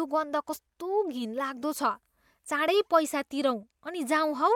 गन्ध कस्तो घिनलाग्दो छ। चाँडै पैसा तिरौँ अनि जाऊँ हौ।